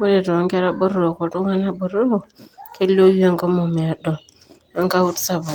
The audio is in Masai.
Ore toonkera botorok oltung'anak botorok, kelioyu enkomom eedo oengaunt sapuk.